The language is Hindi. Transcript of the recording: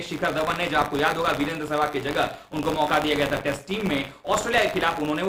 शिखर धवन ने जो आपको याद होगा वीरेंद्र सहवाग की जगह उनको मौका दिया गया था टेस्ट टीम में ऑस्ट्रेलिया के खिलाफ उन्होंने वो